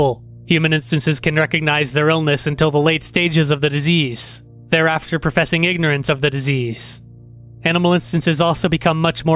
human instances can recognize their illness until the late stages of the disease, thereafter professing ignorance of the disease, Animal instances also become much more